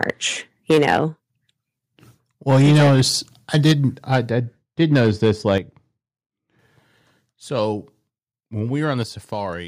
March, you know. Well, you it's know, like, I didn't I, I did notice this like so when we were on the safari,